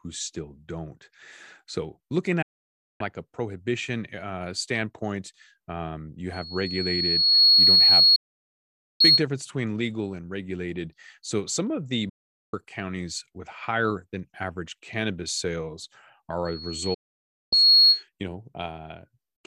who still don't so looking like a prohibition uh, standpoint um, you have regulated you don't have big difference between legal and regulated so some of the counties with higher than average cannabis sales are a result of you know uh,